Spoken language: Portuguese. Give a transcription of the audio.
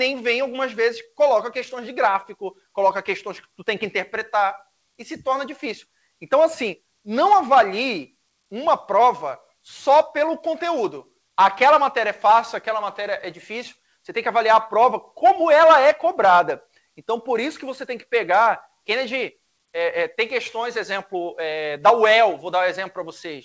Enem vem algumas vezes, coloca questões de gráfico, coloca questões que tu tem que interpretar e se torna difícil. Então, assim, não avalie uma prova só pelo conteúdo. Aquela matéria é fácil, aquela matéria é difícil. Você tem que avaliar a prova como ela é cobrada. Então, por isso que você tem que pegar. Kennedy, é, é, tem questões, exemplo, é, da UEL, vou dar um exemplo para vocês,